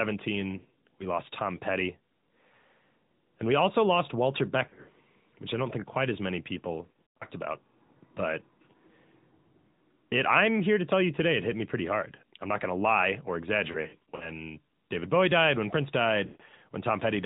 2017, we lost Tom Petty. And we also lost Walter Becker, which I don't think quite as many people talked about. But it I'm here to tell you today it hit me pretty hard. I'm not going to lie or exaggerate when David Bowie died, when Prince died, when Tom Petty